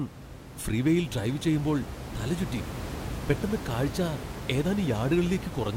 ഫ്രീവേയിൽ drive ചെയ്യുമ്പോൾ തല ചുറ്റി. പെട്ടെന്ന് കാഴ്ച ഏതാനും യാഡുകളിലേക്ക് കുറഞ്ഞു.